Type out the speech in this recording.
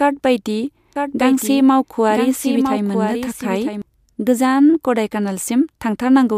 card बायदि गांसे मावख'आरि सिबिथाइ मोन्नो थाखाय गोजान क'डाईकानालसिम थांथारनांगौ